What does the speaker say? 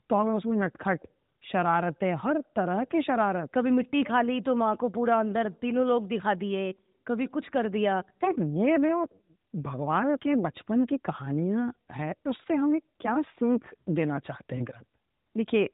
तो हमें उसमें नटखट शरारतें हर तरह की शरारत कभी मिट्टी खा ली तो माँ को पूरा अंदर तीनों लोग दिखा दिए कभी कुछ कर दिया ये जो भगवान के बचपन की कहानियां है उससे हमें क्या सीख देना चाहते ग्रंथ देखिए